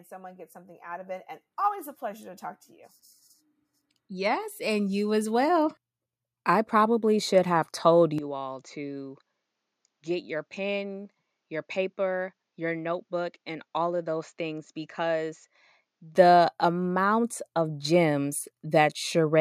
someone gets something out of it. And always a pleasure to talk to you. Yes, and you as well. I probably should have told you all to get your pen, your paper, your notebook, and all of those things because the amount of gems that Cherai